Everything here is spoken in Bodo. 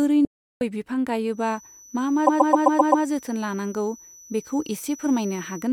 ओरैनो गय बिफां गायोबा मा मा जोथोन लानांगौ बेखौ इसे फोरमायनो हागोन